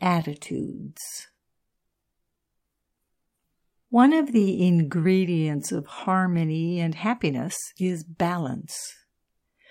attitudes. One of the ingredients of harmony and happiness is balance.